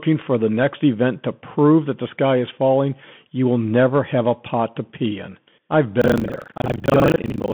for the next event to prove that the sky is falling, you will never have a pot to pee in. I've been there. I've done it in both